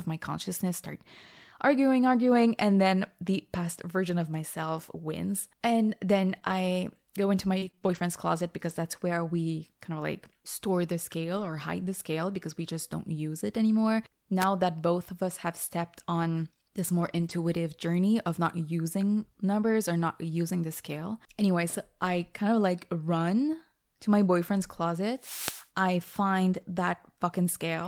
of my consciousness start arguing, arguing, and then the past version of myself wins. And then I go into my boyfriend's closet because that's where we kind of like store the scale or hide the scale because we just don't use it anymore. Now that both of us have stepped on this more intuitive journey of not using numbers or not using the scale. Anyways, I kind of like run to my boyfriend's closet. I find that fucking scale.